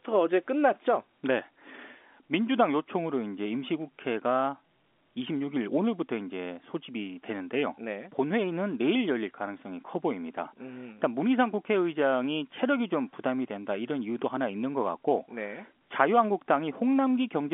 어제 끝났죠? 네. 민주당 요청으로 이제 임시국회가 26일 오늘부터 이제 소집이 되는데요. 네. 본회의는 내일 열릴 가능성이 커 보입니다. 음. 일단 문희상 국회의장이 체력이 좀 부담이 된다 이런 이유도 하나 있는 것 같고 네. 자유한국당이 홍남기